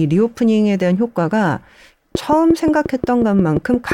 리오프닝에 대한 효과가 처음 생각했던 것만큼